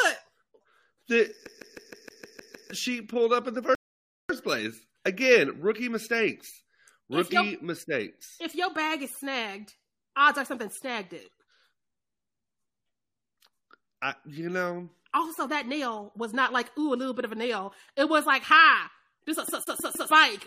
that that she pulled up in the first place. Again, rookie mistakes. Rookie if your, mistakes. If your bag is snagged, odds are something snagged it. I, you know. Also, that nail was not like ooh a little bit of a nail. It was like ha, this is a spike.